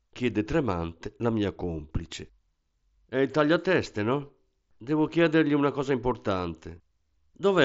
chiede tremante la mia complice. È il tagliateste, no? Devo chiedergli una cosa importante. Dov'è